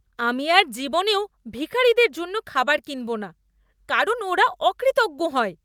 আমি আর জীবনেও ভিখিরিদের জন্য খাবার কিনব না, কারণ ওরা অকৃতজ্ঞ হয়।